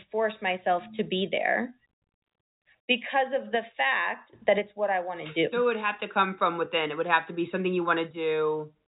force myself to be there because of the fact that it's what I want to do. So it would have to come from within. It would have to be something you want to do